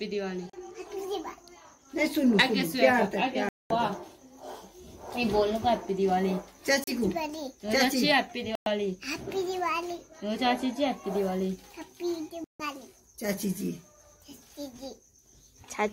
दिवाली नहीं सुन नहीं बोलने को हैप्पी दिवाली चाची को चाची हैप्पी दिवाली हैप्पी दिवाली चाची जी हैप्पी दिवाली हैप्पी दिवाली चाची जी चाची जी छाचू